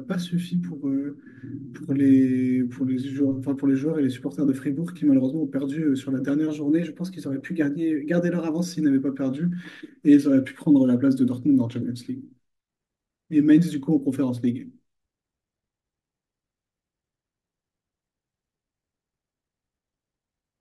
pas suffi pour, euh, pour les, pour les joueurs, enfin, pour les joueurs et les supporters de Fribourg qui malheureusement ont perdu euh, sur la dernière journée. Je pense qu'ils auraient pu garder, garder leur avance s'ils n'avaient pas perdu et ils auraient pu prendre la place de Dortmund en Champions League. Et Mainz, du coup, en Conference League.